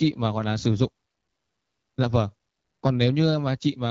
chị mà gọi là sử dụng dạ vâng. Còn nếu như mà chị mà